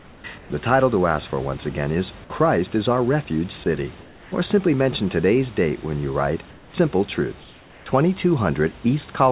The title to ask for once again is Christ is Our Refuge City. Or simply mention today's date when you write Simple Truths, 2200 East